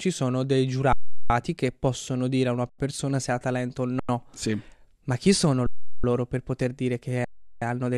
ci sono dei giurati che possono dire a una persona se ha talento o no. Sì. Ma chi sono loro per poter dire che hanno del